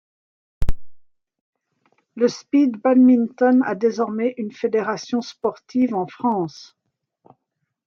Le speed badminton a désormais une fédération sportive en France.